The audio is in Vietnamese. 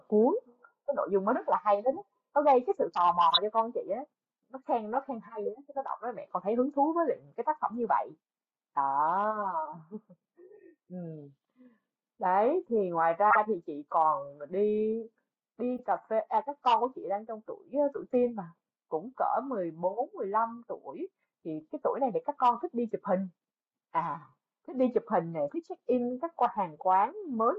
cuốn cái nội dung nó rất là hay đó, nó gây cái sự tò mò cho con chị á nó khen nó khen hay á cái nó đọc nói mẹ con thấy hứng thú với lại cái tác phẩm như vậy đó ừ đấy thì ngoài ra thì chị còn đi đi cà phê à, các con của chị đang trong tuổi ờ, tuổi teen mà cũng cỡ 14 15 tuổi thì cái tuổi này để các con thích đi chụp hình à thích đi chụp hình này thích check in các qua hàng quán mới